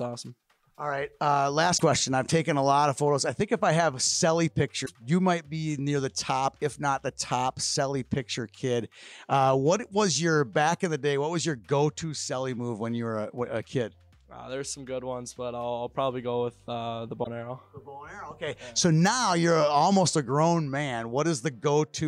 awesome. All right. Uh, last question. I've taken a lot of photos. I think if I have celly pictures, you might be near the top, if not the top celly picture kid. Uh, what was your back in the day? What was your go-to celly move when you were a, a kid? Uh, there's some good ones, but I'll, I'll probably go with uh, the bow and arrow. The bow and arrow. Okay. Yeah. So now you're almost a grown man. What is the go-to